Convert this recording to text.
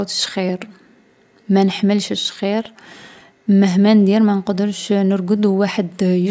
الشخير. ما نحملش الشخير. مهما ندير ما نقدرش نرقد و واحد